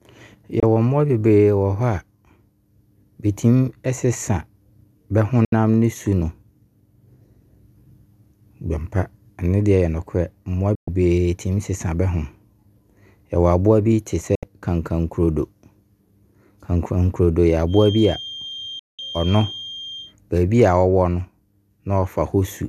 Yɛwɔ mmoa bebree wɔ hɔ a, bɛtumi ɛsesa bɛho, bɛhonam ne su no. Ɛyɛ ampa deɛ, yɛ nokorɛ. Mmoa bebree tumi sesa bɛho. Bɛwɔ aboa bi te sɛ Kankankrodo. Kankankrodo yɛ aboa bi a ɔno, baabi a ɔwɔ no na ɔfa hɔ su.